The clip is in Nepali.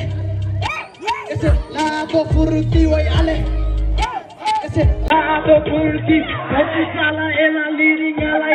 ese lado furki hoy ale ese lado furki hoy sala ela liringa la